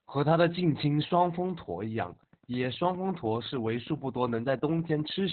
和它的近亲双峰驼一样，野双峰驼是为数不多能在冬天吃